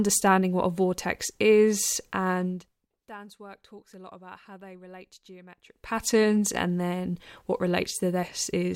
understanding what a vortex is. And Dan's work talks a lot about how they relate to geometric patterns, and then what relates to this is